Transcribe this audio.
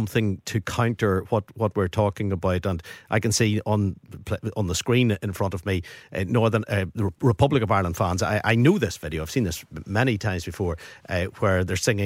something to counter what, what we're talking about, and I can see on on the screen in front of me, uh, Northern uh, the Republic of Ireland fans. I, I know this video; I've seen this many times before, uh, where they're singing